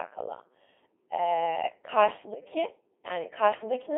alakalı. Ee, karşıdaki yani karşıdakinin